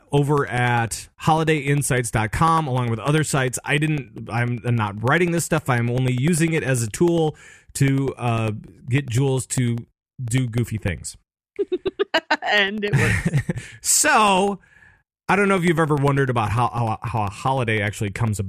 over at holidayinsights.com along with other sites. I didn't, I'm, I'm not writing this stuff. I'm only using it as a tool to uh, get Jules to do goofy things. and it works. so I don't know if you've ever wondered about how, how, how a holiday actually comes